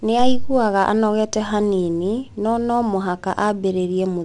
Nĩ aiguaga anogete hanini, no no mũhaka ambĩrĩrie